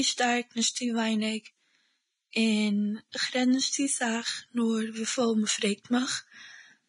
שטארק נישט צו ווייניג און איך רעד נישט צו סאך נאר וויפיל מען פרעגט מיך